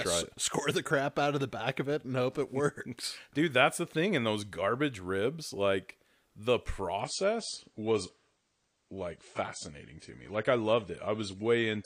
try s- score the crap out of the back of it and hope it works. Dude, that's the thing in those garbage ribs. Like the process was like fascinating to me. Like I loved it. I was way